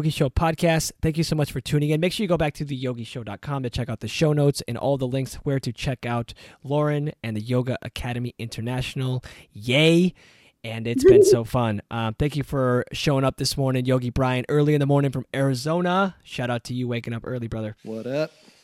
Show podcast. Thank you so much for tuning in. Make sure you go back to theyogishow.com to check out the show notes and all the links where to check out Lauren and the Yoga Academy International. Yay! And it's been so fun. Um, thank you for showing up this morning, Yogi Bryan, early in the morning from Arizona. Shout out to you waking up early, brother. What up?